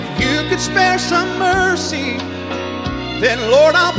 you could spare some mercy, then Lord, I'll